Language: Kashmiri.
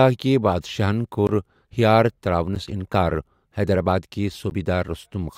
ہكہِ بادشاہن كور ہھیار تر٘اونس اِنكار ، حیدر آباد كہِ سوبیدار رُستُم